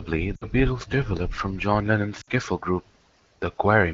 notably, the Beatles developed from John Lennon's skiffle group the Quarrymen.